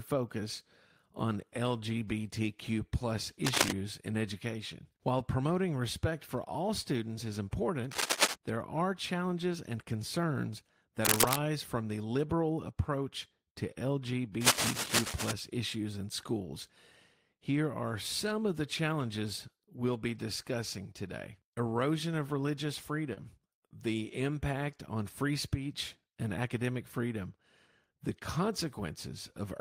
focus on LGBTQ plus issues in education. While promoting respect for all students is important, there are challenges and concerns that arise from the liberal approach to LGBTQ plus issues in schools. Here are some of the challenges we'll be discussing today erosion of religious freedom, the impact on free speech and academic freedom, the consequences of